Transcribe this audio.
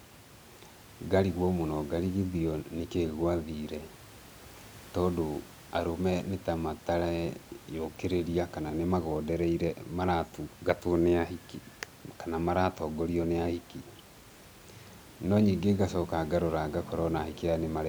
ngarigwo mũno ngarigithio nĩkĩĩ gwathire, tondũ arũme nĩtamatareyũkĩrĩria kana nĩmagondereire maratũngatwo nĩ ahiki, kana maratongorio nĩ ahiki. No ningĩ ngacoka ngarora ngakora ona ahiki aya